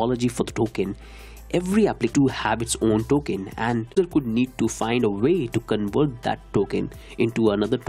for the token, Every applet to have its own token and could need to find a way to convert that token into another